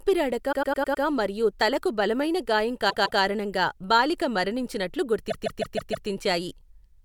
ఊపిరాడక మరియు తలకు బలమైన గాయం కారణంగా బాలిక మరణించినట్లు గుర్తించాయి.